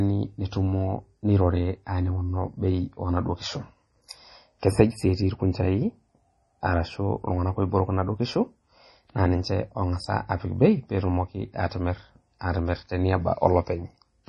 , nirori aning'uno bei onaduoo kishu. Kesej sii etii irkunjai arashu iltung'anak oiburuk inaduo kishu , naa ninche ongas apik bei petumoki atimir te niaba olopeny.